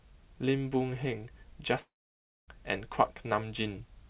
Lim Boon Heng Justin and Kuak Nam Jin